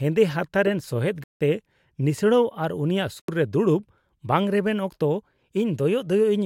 ᱦᱮᱸᱫᱮ ᱦᱟᱨᱛᱟ ᱨᱮᱱ ᱥᱚᱦᱮᱫ ᱜᱟᱛᱮ ᱱᱤᱥᱲᱟᱹᱣ ᱟᱨ ᱩᱱᱤᱭᱟᱜ ᱥᱩᱨ ᱨᱮ ᱫᱩᱲᱩᱵ ᱵᱟᱝ ᱨᱮᱵᱮᱱ ᱚᱠᱛᱚ ᱤᱧ ᱫᱚᱭᱚᱜ ᱫᱚᱭᱚᱜ ᱤᱧ